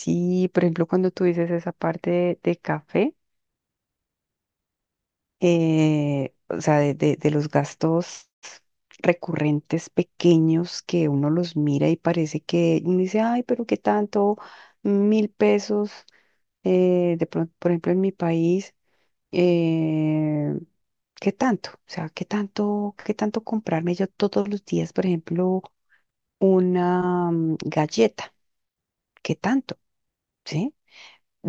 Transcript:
sí, por ejemplo, cuando tú dices esa parte de, de café, eh, o sea, de, de- de los gastos recurrentes pequeños que uno los mira y parece que uno dice, ay, pero qué tanto, mil pesos, eh, de pronto, por ejemplo, en mi país, eh, ¿qué tanto? O sea, ¿qué tanto, qué tanto comprarme yo todos los días, por ejemplo, una mm, galleta? ¿Qué tanto? ¿Sí?